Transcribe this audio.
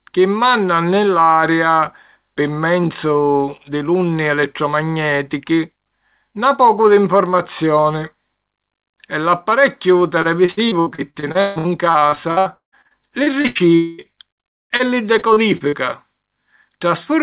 chi manna nni l'aria, pi menzu di l'unni elettromagnètichi, na pocu di nformazioni e l'apparecchiu televisivu chi tinemu 'n casa li ricivi e li decodìfica,